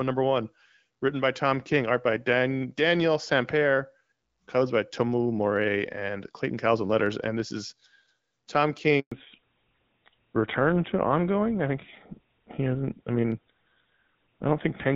number one, written by Tom King, art by Dan- Daniel Sampere, covers by Tomeu Morey and Clayton Cowles and letters. And this is Tom King's return to ongoing. I think he hasn't. I mean, I don't think